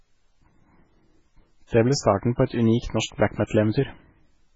Det ble starten på et unikt norsk black metal-eventyr.